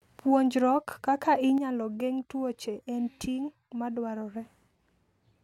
Puonjruok kaka inyalo geng' tuoche en ting' madwarore.